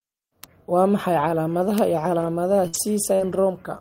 Waa maxay calaamadaha iyo calaamadaha C syndrome-ka?